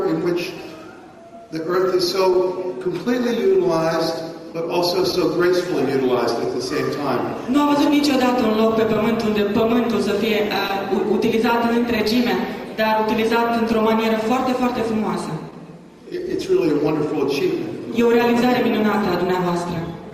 in which the earth is so completely utilized but also so gracefully utilized at the same time. Nu am văzut niciodată un loc pe pământ unde pământul să fie uh, utilizat în întregime, dar utilizat într-o manieră foarte, foarte frumoasă. It's really a wonderful achievement. E o realizare minunată a dumneavoastră.